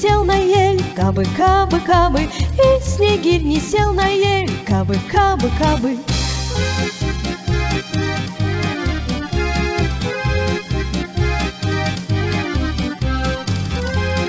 сел на ель. Кабы, кабы, кабы, и снегирь не сел на ель, кабы, кабы, кабы. Thank